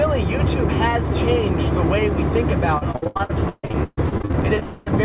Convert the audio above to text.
really, YouTube has changed the way we think about a lot of things. It has very